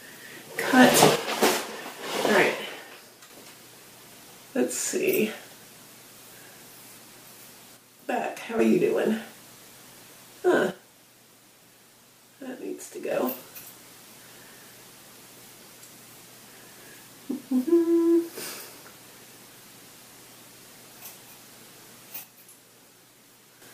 cut. All right, let's see.